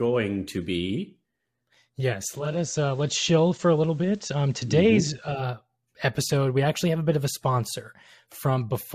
going to be. Yes, let us uh, let's chill for a little bit. Um, today's mm-hmm. uh, episode, we actually have a bit of a sponsor from